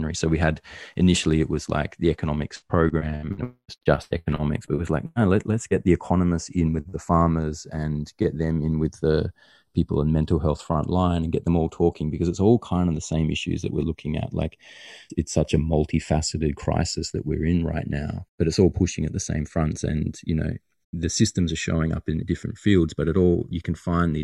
So we had initially it was like the economics program, it was just economics, but it was like, no, let, let's get the economists in with the farmers and get them in with the people in mental health frontline and get them all talking because it's all kind of the same issues that we're looking at. Like it's such a multifaceted crisis that we're in right now, but it's all pushing at the same fronts. And, you know, the systems are showing up in different fields, but at all you can find these